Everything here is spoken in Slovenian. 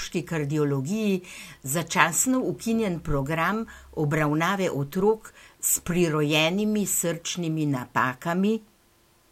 kardiologiji začasno ukinjen program obravnave otrok s prirojenimi srčnimi napakami?